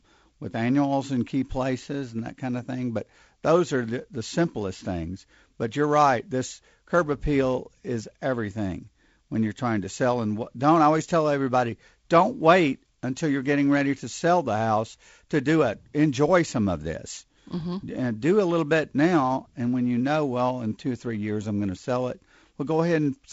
with annuals in key places and that kind of thing. But those are the, the simplest things. But you're right. This curb appeal is everything when you're trying to sell. And don't always tell everybody, don't wait until you're getting ready to sell the house to do it. Enjoy some of this. Mm-hmm. And do a little bit now. And when you know, well, in two or three years, I'm going to sell it. Well, go ahead and